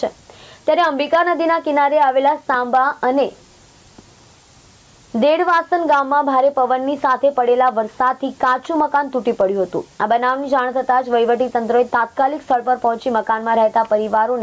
છે ત્યારે અંબિકા નદીના કિનારે આવેલા સાંબા અને દેડવાસન ગામમાં ભારે પવનની સાથે પડેલા વરસાદથી કાચું મકાન તૂટી પડ્યું હતું આ બનાવની જાણ થતાં જ વહીવટી તંત્રએ તાત્કાલિક સ્થળ પર પહોંચી મકાનમાં રહેતા પરિવારોને